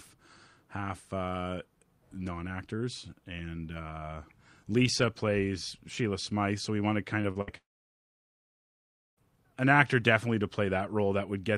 half uh, non actors, and uh, Lisa plays Sheila Smythe. So we wanted kind of like an actor definitely to play that role that would get